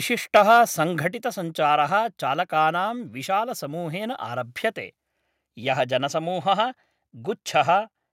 विशिष्टः सङ्घटितसञ्चारः चालकानां विशालसमूहेन आरभ्यते, यः जनसमूहः, गुच्छः,